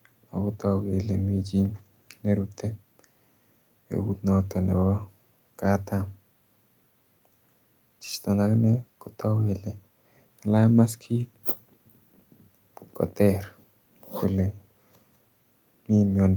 akotagubkole mi chi nerute eut noton Nebo katam niton akinee kotogu Kole kalach maskit koter Kole mi miando